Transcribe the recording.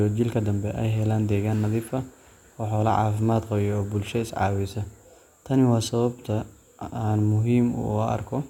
jiilka dambe ay helaan degaan nadiif ah, xoolo caafimaad qaba, iyo bulsho is-caawisa. Tani waa sababta aan muhiim u arko